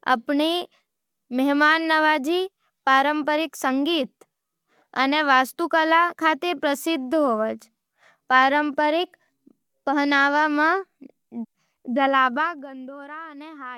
अपन मेहमाननवाजी, पारंपरिक संगीत राय म्यूजिक अने वास्तुकला खातर प्रसिद्ध होवे। पारंपरिक पहनावा में जलाबा, गंधौरा अने हाय।